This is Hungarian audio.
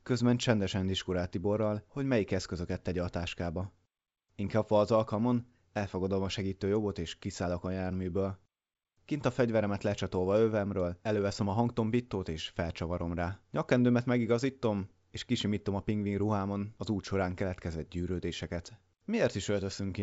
közben csendesen diskurált Tiborral, hogy melyik eszközöket tegye a táskába. Inkább az alkalmon elfogadom a segítő jobbot és kiszállok a járműből. Kint a fegyveremet lecsatolva övemről, előveszem a hangtombittót és felcsavarom rá. Nyakkendőmet megigazítom, és kisimítom a pingvin ruhámon az út során keletkezett gyűrődéseket. Miért is öltözünk ki